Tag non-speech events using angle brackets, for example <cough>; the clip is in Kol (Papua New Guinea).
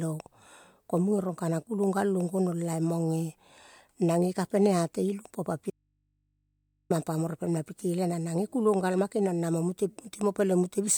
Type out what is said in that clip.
ong, ko muge rong kanang kulo galong gonong la mong eh, nang ge ka pene. Ah. Teilu po pa piel gemang pa po repel ma pitele nang nange kulong gal ma keniong namo <unintelligible> timo peleng mute biso